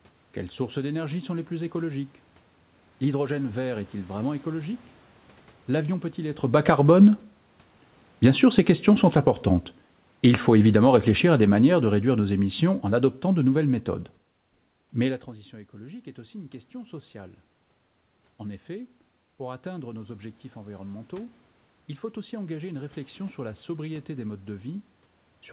Quelles sources d'énergie sont les plus écologiques L'hydrogène vert est-il vraiment écologique L'avion peut-il être bas carbone Bien sûr, ces questions sont importantes, et il faut évidemment réfléchir à des manières de réduire nos émissions en adoptant de nouvelles méthodes. Mais la transition écologique est aussi une question sociale. En effet, pour atteindre nos objectifs environnementaux, il faut aussi engager une réflexion sur la sobriété des modes de vie, sur